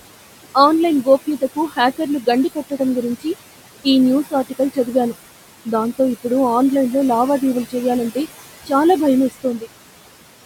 Online గోప్యతకు హ్యాకర్లు గండి కొట్టటం గురించి ఈ న్యూస్ ఆర్టికల్ చదివాను, దాంతో ఇప్పుడు ఆన్లైన్లో లావాదేవీలు చేయాలంటే చాలా భయమేస్తోంది.